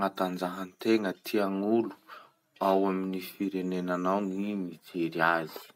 fanatanjahategna tiagn'olo ao amin'ny firenanao ny mijery azy?